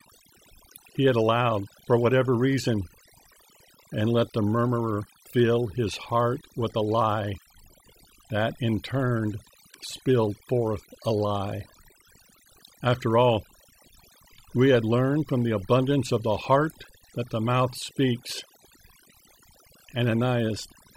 He had allowed, for whatever reason, and let the murmurer fill his heart with a lie that in turn spilled forth a lie. After all, we had learned from the abundance of the heart that the mouth speaks. Ananias